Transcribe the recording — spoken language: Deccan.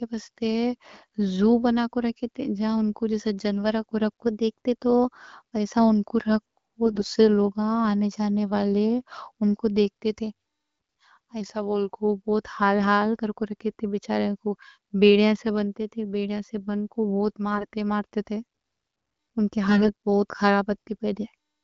بستے زو بنا کو رکھے تھے، جہاں ان کوں جیسا جانوراں کو رکھو، دیکھتے تھے تو ویسا ان کوں رکھو。دوسرے لوگاں آنے جانے والے ان کوں دیکھتے تھے。ایسا وہاں ان کوں بہت حال حال کر کو رکھے تھے。بچارے کوں بیڑیاں سے باندھتے تھے، بیڑیاں سے باندھ کو بہت مارتے مارتے تھے。ان کی حالت بہت خراب تھی۔